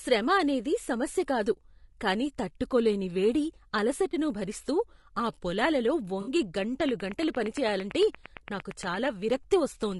శ్రమ అనేది సమస్య కాదు, కానీ తట్టుకోలేని వేడి, అలసటను భరిస్తూ ఆ పొలాలలో వంగి గంటలు గంటలు పనిచేయాలంటే నాకు చాలా విరక్తి వస్తోంది.